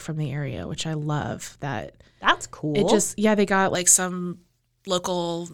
from the area, which I love that. That's cool. It just yeah, they got like some local